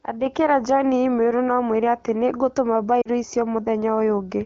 Andĩkĩre John i-mīrū na ũmwĩre atĩ nĩ ngatũma bairo icio mũthenya ũyũ ũngĩ